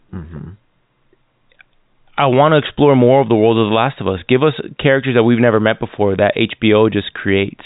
mm-hmm. I want to explore more of the world of The Last of Us. Give us characters that we've never met before that HBO just creates.